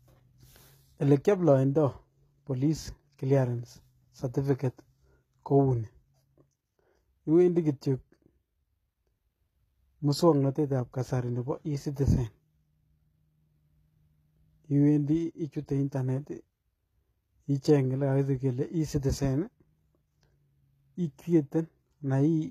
Ole kioploendi police clearance certificate kou ni, iwendi kityok musoknotet ab kasari nebo e citizen ichute internet , icheng' olekakisir kole e citizen, icreaten ana